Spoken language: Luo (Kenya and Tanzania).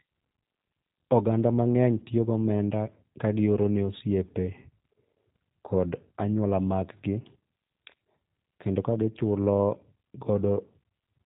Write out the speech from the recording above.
Oganda mang'eny tiyo gomenda kagioro ne osiepe kod anyuola mag gi, kendo ka gichulo godo